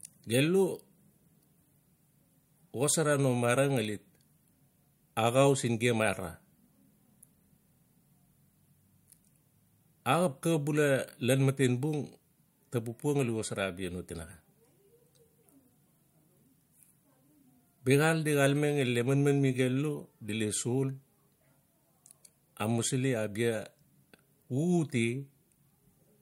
Gelu xosaranomara ngali axau siin gem arara. Axap xa bula ian matenbung ta pupuan ngali xosara abia no tinaxa. biaxaal di xalame ngali le manmanmi gelu, di le sol. amusili abia xuxute